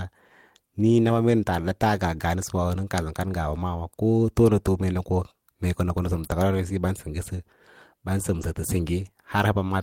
ba niĩna ma ənə tas kənso nga nga nə kadsə kad ngawa maawâ ko too nə too mee nə ko kənə ko nə sengge tawar wersiyi ɓan səmsə tə sengge har a